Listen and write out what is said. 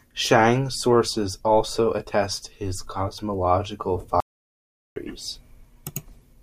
Shang sources also attest his cosmological Five Ministries.